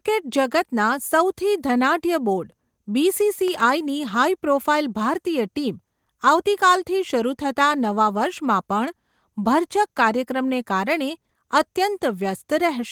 Cricket જગતના, સૌથી ધનાઢ્ય બોર્ડ, બીસીસીઆઇ ની હાઇ પ્રોફાઇલ ભારતીય ટીમ, આવતી કાલથી શરૂ થતાં નવા વર્ષમાં, પણ ભરચક કાર્યક્રમને કારણે, અત્યંત વ્યસ્ત રહેશે.